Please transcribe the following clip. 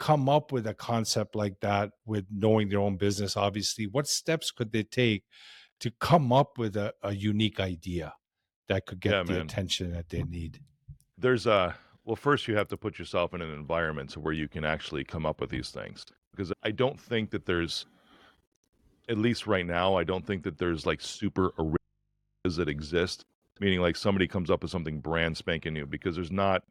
come up with a concept like that with knowing their own business obviously what steps could they take to come up with a, a unique idea that could get yeah, the man. attention that they need. There's a uh, well, first you have to put yourself in an environment where you can actually come up with these things because I don't think that there's at least right now, I don't think that there's like super original that exist. Meaning, like somebody comes up with something brand spanking new because there's not